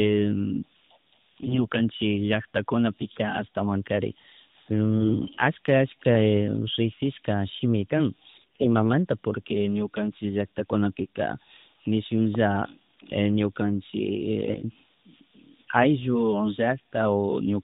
Ñukanchik llacktakunapika ashtawankari ashka ashka rikshishka shimi kan imamata porque ñukanchik llacktapika nishunlla ñukanchik ayllu llacta o